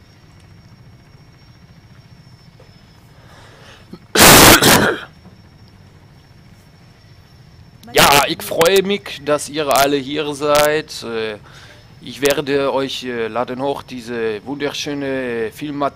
Ja, ich freue mich, dass ihr alle hier seid. Äh, ich werde euch äh, laden hoch diese wunderschöne